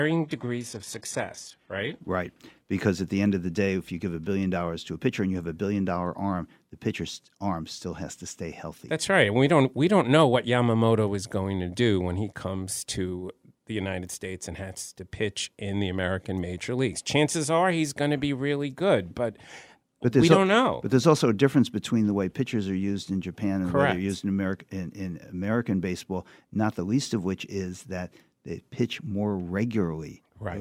varying degrees of success, right? Right. Because at the end of the day, if you give a billion dollars to a pitcher and you have a billion dollar arm, the pitcher's arm still has to stay healthy. That's right. we don't we don't know what Yamamoto is going to do when he comes to the United States and has to pitch in the American major leagues. Chances are he's going to be really good, but but we don't al- know. But there's also a difference between the way pitchers are used in Japan and Correct. the way they're used in, in, in American baseball, not the least of which is that they pitch more regularly right.